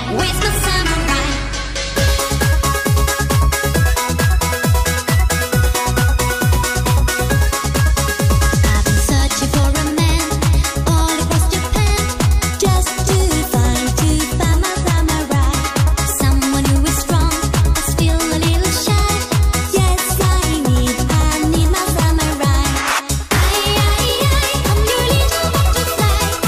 Whisper.